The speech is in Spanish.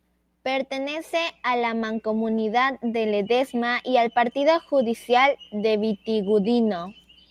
Pertenece a la Mancomunidad de Ledesma y al partido judicial de Vitigudino.